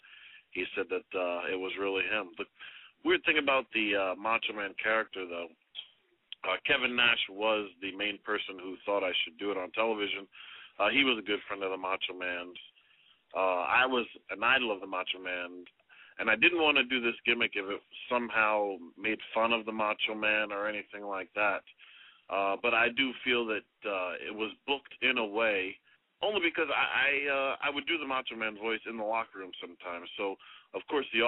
he said that uh, it was really him. The weird thing about the uh, Macho Man character though uh, Kevin Nash was the main person who thought I should do it on television. Uh, he was a good friend of the Macho Man's. Uh, I was an idol of the Macho Man, and I didn't want to do this gimmick if it somehow made fun of the Macho Man or anything like that. Uh, but I do feel that uh, it was booked in a way, only because I I, uh, I would do the Macho Man voice in the locker room sometimes. So of course, the